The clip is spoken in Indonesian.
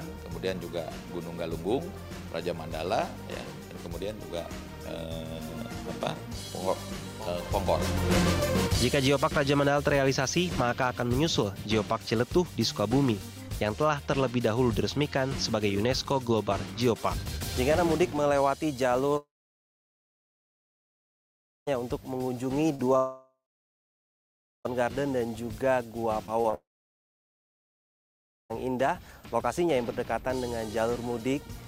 kemudian juga Gunung Galunggung, Raja Mandala, ya, dan kemudian juga eh, apa Pongkor. Eh, Pongkor. Jika Geopark Raja Mandala terrealisasi, maka akan menyusul Geopark Ciletuh di Sukabumi yang telah terlebih dahulu diresmikan sebagai UNESCO Global Geopark. Jika Anda mudik melewati jalur untuk mengunjungi dua Stone Garden dan juga Gua Pawon. yang indah, lokasinya yang berdekatan dengan jalur mudik